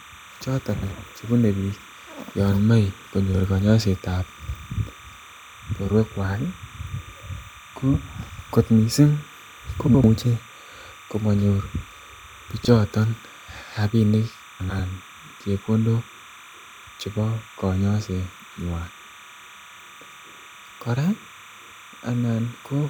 choton Che bune bik yon moe konyor konyoiset ab borwekwak kot mising komuche komanyor bichoton rabinik anan chepkondok chebo konyosenywan kora anan ko